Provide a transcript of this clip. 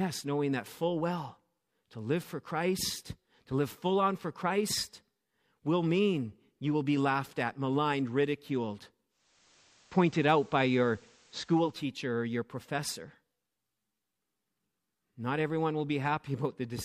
yes, knowing that full well, to live for Christ, to live full on for Christ, will mean you will be laughed at, maligned, ridiculed, pointed out by your school teacher or your professor. Not everyone will be happy about the